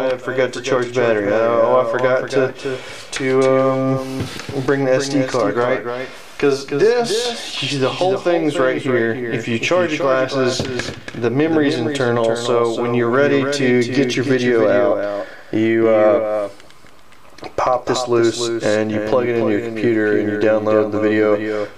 I forgot to charge battery. Uh, oh, I forgot to to um, bring the SD card, right? Because this, the whole thing's right here. If you charge your glasses, the memory's internal so when you're ready to get your video out you uh, pop this loose and you plug it into your computer and you download the video